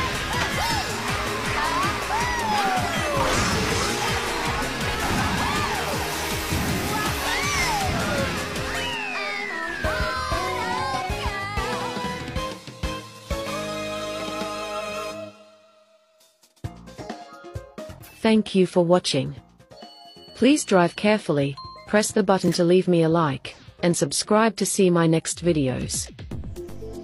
Thank you for watching. Please drive carefully, press the button to leave me a like, and subscribe to see my next videos.